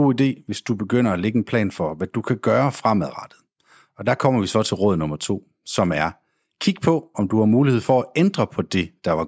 god idé, hvis du begynder at lægge en plan for, hvad du kan gøre fremadrettet. Og der kommer vi så til råd nummer to, som er, Kig på, om du har mulighed for at ændre på det, der var